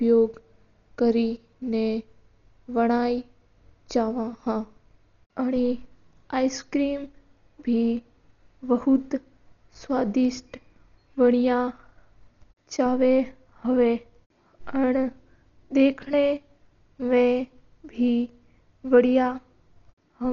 बना हा और खैना मा बे चाय होवा हा।